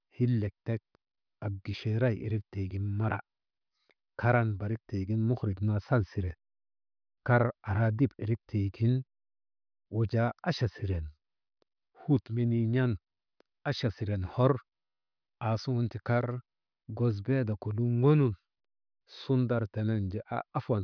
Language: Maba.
hillek tek abgicheeray irik tiigin mara, karan barik tiigin muhirip naa salsiren, kar araadip irik tiigin wujaa acha siren hut menii n̰an acha siren hor, aasuŋun ti kar gosbeeda koluu ŋonun sundar tenen jaa afuwan